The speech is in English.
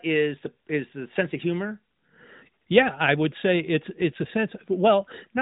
is the is the sense of humor? Yeah, I would say it's it's a sense of, well, not